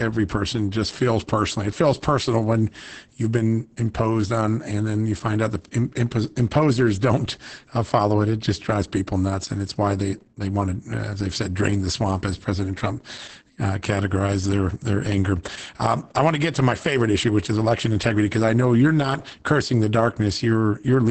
every person just feels personally. It feels personal when you've been imposed on, and then you find out the imposers don't uh, follow it. It just drives people nuts, and it's why they they want to, uh, as they've said, drain the swamp, as President Trump uh, categorize their their anger. Um, I want to get to my favorite issue, which is election integrity, because I know you're not cursing the darkness. You're you're